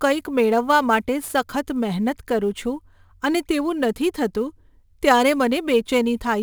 કંઇક મેળવવા માટે સખત મહેનત કરું છું અને તેવું નથી થતું, ત્યારે મને બેચેની થાય